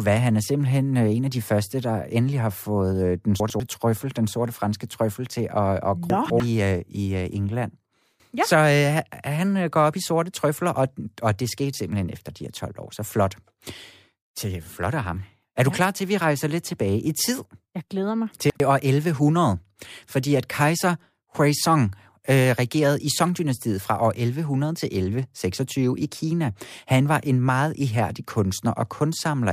hvad, han er simpelthen øh, en af de første, der endelig har fået øh, den sorte trøffel, den sorte franske trøffel, til at, at gro Nå. i, uh, i uh, England. Ja. Så uh, han går op i sorte trøffler, og, og det skete simpelthen efter de her 12 år. Så flot. Til flot af ham. Er du klar til, at vi rejser lidt tilbage i tid? Jeg glæder mig. Til år 1100. Fordi at kejser Huizong, øh, regerede i Song-dynastiet fra år 1100 til 1126 i Kina. Han var en meget ihærdig kunstner og kunstsamler